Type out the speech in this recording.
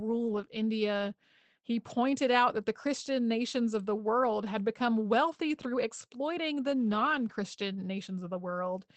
rule of India. He pointed out that the Christian nations of the world had become wealthy through exploiting the non Christian nations of the world.